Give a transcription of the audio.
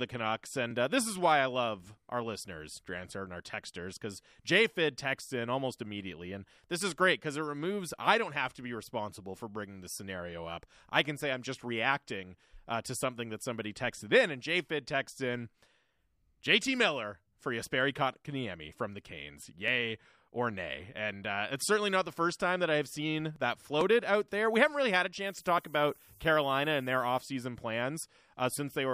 the Canucks. And uh, this is why I love our listeners, Drancer, and our texters, because JFID texts in almost immediately. And this is great because it removes, I don't have to be responsible for bringing the scenario up. I can say I'm just reacting uh, to something that somebody texted in. And JFID texts in JT Miller for Jesperi Kotkaniemi from the Canes. Yay or nay. And uh, it's certainly not the first time that I have seen that floated out there. We haven't really had a chance to talk about Carolina and their offseason plans uh, since they were